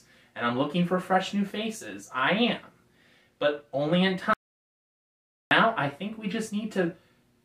and I'm looking for fresh new faces. I am, but only in time. now, I think we just need to